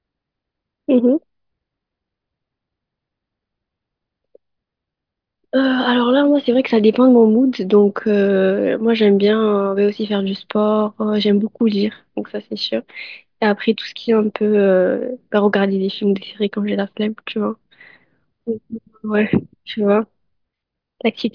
Mhm. Euh, alors là, moi, c'est vrai que ça dépend de mon mood. Donc, euh, moi, j'aime bien euh, ouais, aussi faire du sport. euh, j'aime beaucoup lire, donc ça, c'est sûr. Et après, tout ce qui est un peu... euh, bah, regarder des films, des séries quand j'ai la flemme, tu vois. Ouais, tu vois. L'activité